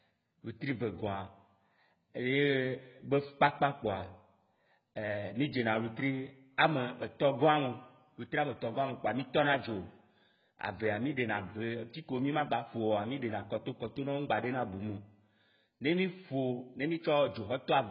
Wetri vegɔa eye be kpakpã kpoa mì dzena wetri ametɔgɔa me, wetri ametɔgɔa me kpoa mì tɔna dzo avea, mì ɖena ve, fi kewo mì ma gba ƒo oa míɖena kɔto kɔto nɔwo ɖona bu me o. Ne mì ƒo ne mì tsɔ dzo tsɔ tɔa